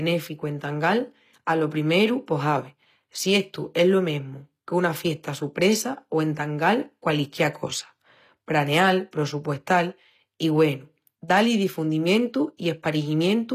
benéficu entangal, alo primeru pos ave. Si estu es lo mesmu qu'una fiesta suspresa o entangal qualisquiá cosa. Praneal, prossupuestal i, güenu, da-li difundimientu i esparigimientu